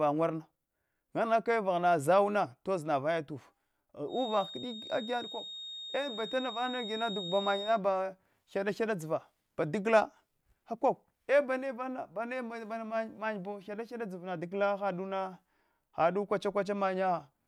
va warna nanghakai va zauna tot nava tuf uvah kdi agiyad mbatama vana duba mamya bagyada hyada dzova badagala hako e bame vana bane mamya bo hyada hyada dzov badgla haduna hadu kweche kwacha manya